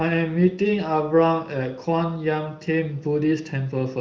I am meeting Abram at Kwan Yam Theng Buddhist Temple